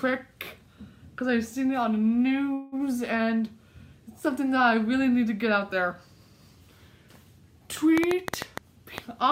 quick because I've seen it on the news and it's something that I really need to get out there. Tweet